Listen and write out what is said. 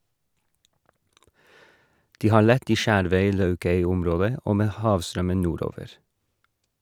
De har lett i Skjervøy-Laukøy-området, og med havstrømmen nordover.